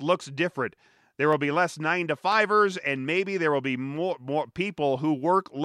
looks different. There will be less nine to fivers, and maybe there will be more, more people who work